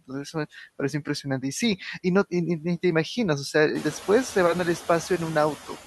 entonces eso me parece impresionante. Y sí, y no, y ni ni te imaginas, o sea, y después se van al espacio en un auto,